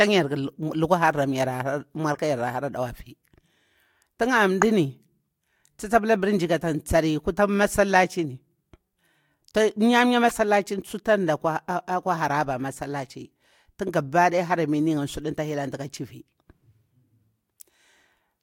yana ƙa lukwa yarara hara dawafi tung mdani tuta pula zi kafa tsari kula masallaci ni may may masallaci, akwa hara ba masallaci ni tun gabadaya haramir ni suduni ta hilantu ka chwi